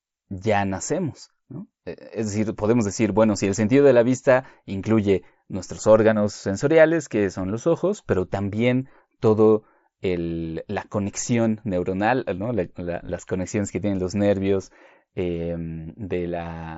ya nacemos. Eh, es decir, podemos decir, bueno, si el sentido de la vista incluye nuestros órganos sensoriales, que son los ojos, pero también todo la conexión neuronal, las conexiones que tienen los nervios, Em, de la,